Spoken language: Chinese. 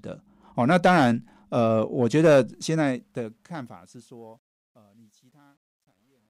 的哦。那当然，呃，我觉得现在的看法是说，呃，你其他产业能